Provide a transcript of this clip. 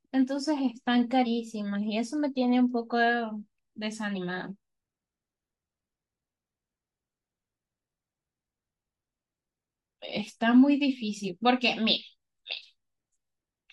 Entonces están carísimas y eso me tiene un poco desanimada. Está muy difícil porque, mire,